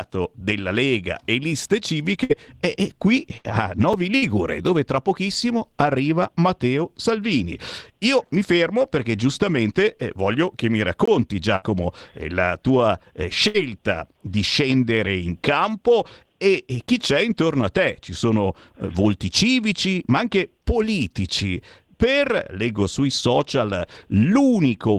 della Lega e liste civiche è, è qui a Novi Ligure, dove tra pochissimo arriva Matteo Salvini. Io mi fermo perché giustamente eh, voglio che mi racconti, Giacomo, eh, la tua eh, scelta di scendere in campo e, chi c'è intorno a te. Ci sono eh, volti civici, ma anche politici. Per, leggo sui social, l'unico